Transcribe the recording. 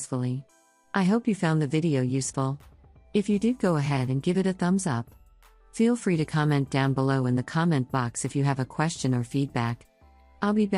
successfully. I hope you found the video useful. If you did go ahead and give it a thumbs up. Feel free to comment down below in the comment box if you have a question or feedback. I'll be